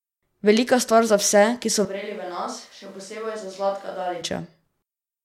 Velika stvar za vse, ki so verjeli v nas, še posebej za Zlatka Dalića.